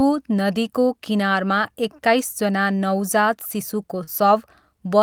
नदीको किनारमा एक्काइसजना नवजात शिशुको शव